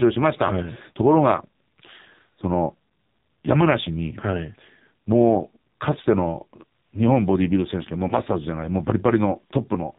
勝しました、ところがその山梨に、もうかつての日本ボディビル選手権もうマスターズじゃないもうバリバリのトップの